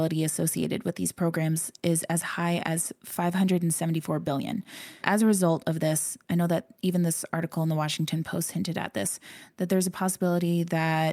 associated with these programs is as high as 574 billion. As a result of this, I know that even this article in the Washington Post hinted at this that there's a possibility that